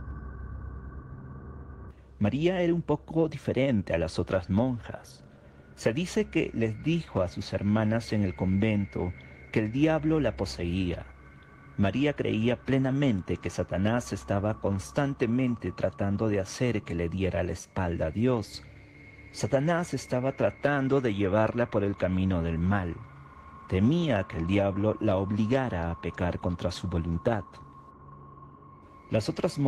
María era un poco diferente a las otras monjas. Se dice que les dijo a sus hermanas en el convento que el diablo la poseía. María creía plenamente que Satanás estaba constantemente tratando de hacer que le diera la espalda a Dios. Satanás estaba tratando de llevarla por el camino del mal. Temía que el diablo la obligara a pecar contra su voluntad. Las otras